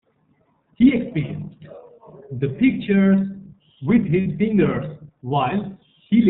He experienced the pictures with his fingers while he